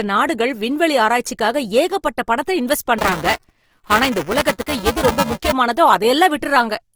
நாடுகள் விண்வெளி ஆராய்ச்சிக்காக ஏகப்பட்ட பணத்தை இன்வெஸ்ட் பண்றாங்க. ஆனா இந்த உலகத்துக்கு எது ரொம்ப முக்கியமானதோ அதையெல்லாம் விட்டுறாங்க.